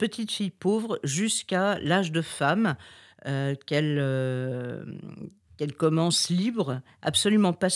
petite fille pauvre jusqu'à l'âge de femme qu'elle euh, qu'elle euh, commence libre, absolument pas